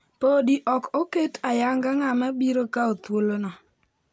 Podi ok oket ayanga ng'ama biro kawo thuolono.